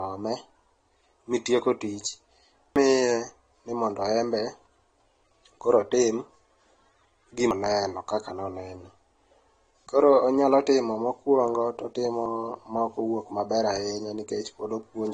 orome mitieko tich timiye ni mondo embe koro otim gimanoneno kaka noneno. Koro onyalo timo mokwomgo totimo maok owuok maber ahinya nikech pod opuonjore,